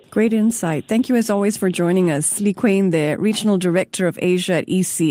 Great insight. Thank you as always for joining us. Lee Quane, the Regional Director of Asia at ECA